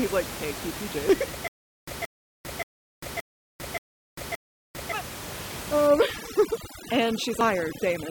he's like, "Hey, cute PJs," love it. Um, and she's tired, Damon,"